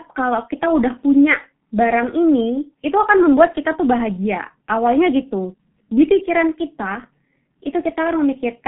kalau kita udah punya barang ini itu akan membuat kita tuh bahagia. Awalnya gitu di pikiran kita itu kita akan memikirkan